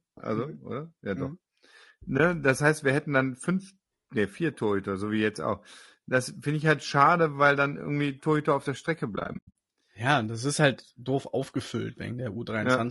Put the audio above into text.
Also, mhm. oder? Ja, doch. Mhm. Ne? Das heißt, wir hätten dann fünf, ne, vier Torhüter, so wie jetzt auch. Das finde ich halt schade, weil dann irgendwie Torhüter auf der Strecke bleiben. Ja, das ist halt doof aufgefüllt wegen der U23-Regelung.